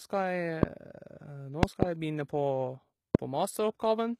skal jeg nå skal jeg begynne på på masteroppgaven.